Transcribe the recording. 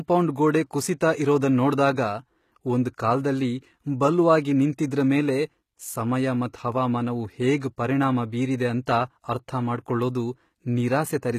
compound ಗೋಡೆ ಕುಸಿತಾ ಇರೋದನ್ ನೋಡ್ದಾಗ, ಒಂದ್ ಕಾಲ್ದಲ್ಲಿ ಬಲ್ವಾಗಿ ನಿಂತಿದ್ರ ಮೇಲೆ ಸಮಯ ಮತ್ ಹವಾಮಾನವು ಹೇಗ್ ಪರಿಣಾಮ ಬೀರಿದೆ ಅಂತ ಅರ್ಥ ಮಾಡ್ಕೊಳ್ಳೋದು ನಿರಾಸೆ